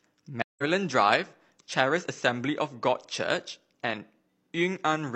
Maryland Drive Charis Assembly of God Church and Yung An